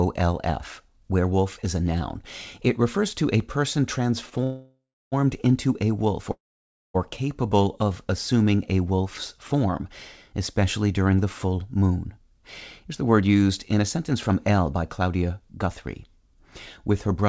L F. Werewolf is a noun. It refers to a person transformed into a wolf or capable of assuming a wolf's form, especially during the full moon. Here's the word used in a sentence from L by Claudia Guthrie. With her brother